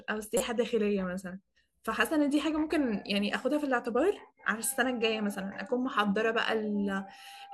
او السياحه الداخليه مثلا فحاسه ان دي حاجه ممكن يعني اخدها في الاعتبار على السنه الجايه مثلا اكون محضره بقى ال...